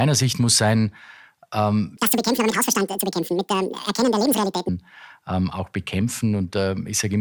meiner Sicht muss sein, ähm, das zu bekämpfen, aber mit Hausverstand äh, zu bekämpfen, mit ähm, Erkennen der Lebensrealitäten ähm, auch bekämpfen. Und äh, ich sage